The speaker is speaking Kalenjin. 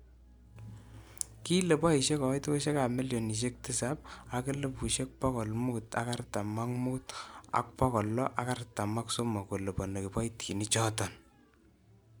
Kile boishe kaitoshek ab milionishek tisab akelibusheek bokol mit ak artam ak mut ak bokol lo ak artam.ak somok. koliponi kiboitinik chotok.